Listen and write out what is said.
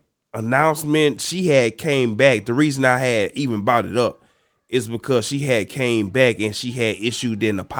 announcement, she had came back. The reason I had even brought it up is because she had came back and she had issued an